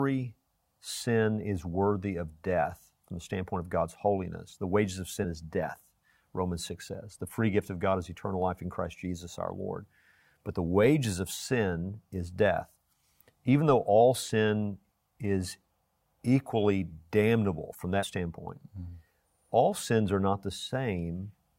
every sin is worthy of death from the standpoint of God's holiness. The wages of sin is death, Romans 6 says. The free gift of God is eternal life in Christ Jesus our Lord. But the wages of sin is death. Even though all sin is equally damnable from that standpoint, mm-hmm. all sins are not the same